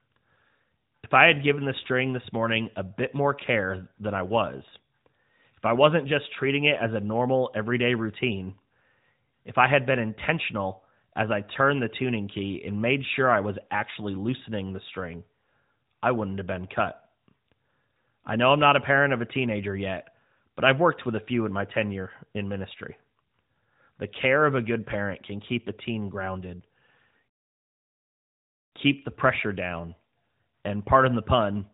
If I had given the string this morning a bit more care than I was, if I wasn't just treating it as a normal everyday routine, if I had been intentional as I turned the tuning key and made sure I was actually loosening the string, I wouldn't have been cut. I know I'm not a parent of a teenager yet, but I've worked with a few in my tenure in ministry. The care of a good parent can keep a teen grounded, keep the pressure down, and pardon the pun,